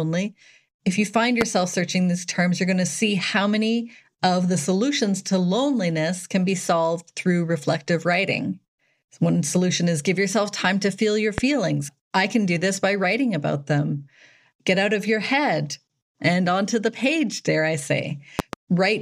lonely. If you find yourself searching these terms, you're going to see how many of the solutions to loneliness can be solved through reflective writing. One solution is give yourself time to feel your feelings. I can do this by writing about them. Get out of your head and onto the page, dare I say. Write